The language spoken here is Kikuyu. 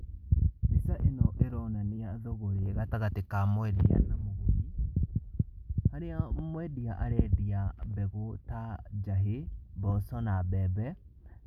Mbica ĩno ĩronania thũgũrĩ gatagatĩ ka mwendia na mũgũri, harĩa mwendia arendia mbegũ ta njahĩ, mboco na mbembe,